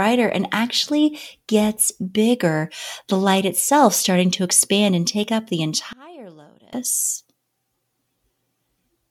brighter and actually gets bigger. The light itself starting to expand and take up the entire lotus,